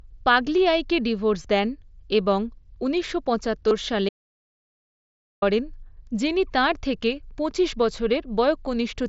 পাগলিয়াইকে divorce দেন, এবং উনিশশো পচাত্তর সালে করেন, যিনি তাঁর থেকে পঁচিশ বছরের বয়ঃকনিষ্ঠ